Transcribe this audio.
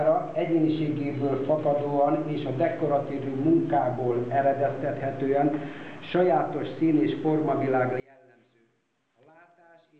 egyéniségéből fakadóan és a dekoratív munkából eredeztethetően sajátos szín és formavilág jellemző. A látás